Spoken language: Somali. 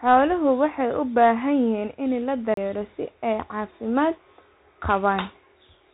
Xooluhu waxay u baahan yihiin in la daryeelo si ay u caafimaad qabaan.